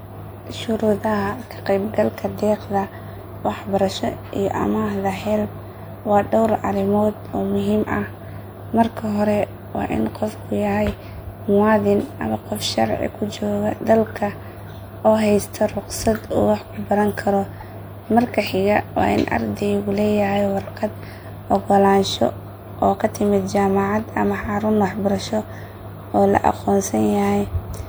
aan dooran lahaa nooca digaagga aan ganacsi ku yeelan lahaa, waxaan dooran lahaa nooca broiler, sababahan awgood: Digaagga broiler si degdeg ah ayay u koraan, taasoo ka dhigaysa in hilibkooda la iibiyo muddo gaaban gudaheed. Tani waxay keenaysaa in dhaqaalaha laga helo ganacsiga uu noqdo mid degdeg ah oo soo noqnoqda. Digaagga broiler waxay leeyihiin koritaan degdeg ah iyo culeys sare muddo gaaban gudaheed, taasoo ganacsiga ka dhigaysa mid faa’iido badan marka la barbar dhigo noocyada kale ee digaagga. Dhinaca kale, digaagga kenyejiga waa nooc dhaqameed oo badanaa loo isticmaalo ukunta, balse koritaankoodu waa gaabis marka loo eego broiler-ka. Tani waxay ganacsiga hilibka ka dhigaysaa mid waqti dheer qaata haddii lagu shaqeynayo digaagga